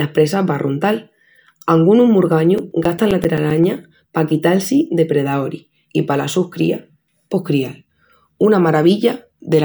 las presas barruntal. Angunus murgañus gastan la tararaña pa quital-si de predaoris i palas sus crías... pos crial. Una maravilla dela